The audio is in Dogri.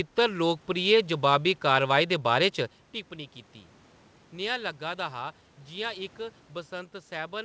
बचित्तर लोकप्रिय जवाबी-कारवाई दे बारे च टिप्पनी कीती, "नेहा लग्गा दा हा जिʼयां इक बसंत सैह्‌‌‌बन